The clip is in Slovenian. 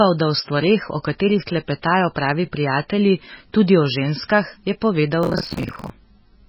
da o stvareh, o katerih klepetajo pravi prijatelji, tudi o ženskah, je povedal v smehu.